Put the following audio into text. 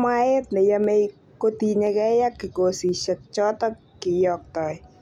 mwaet neyome kotinygei ak kikosisyek chotok kiyoktoi.